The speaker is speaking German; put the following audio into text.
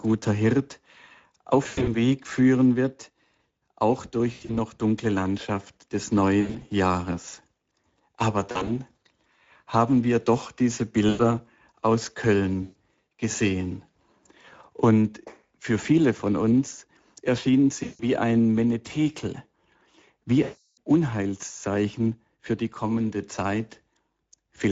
guter Hirt, auf dem Weg führen wird, auch durch die noch dunkle Landschaft des neuen Jahres. Aber dann haben wir doch diese Bilder aus Köln gesehen. Und für viele von uns erschienen sie wie ein Menetekel, wie Unheilszeichen für die kommende Zeit,